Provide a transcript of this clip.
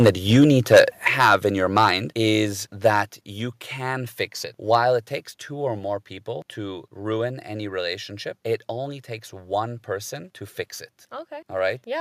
that you need to have in your mind is that you can fix it. While it takes two or more people to ruin any relationship, it only takes one person to fix it. Okay. All right. Yeah.